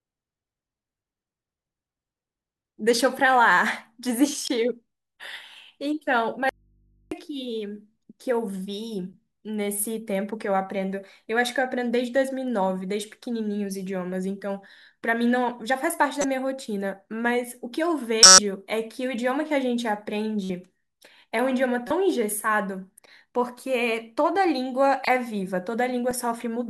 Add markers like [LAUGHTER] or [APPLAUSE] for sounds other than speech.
deixou pra lá, [LAUGHS] desistiu. Então, mas que, que eu vi nesse tempo que eu aprendo, eu acho que eu aprendo desde 2009 desde pequenininho os idiomas, então pra mim não, já faz parte da minha rotina, mas o que eu vejo é que o idioma que a gente aprende é um idioma tão engessado, porque toda língua é viva, toda língua sofre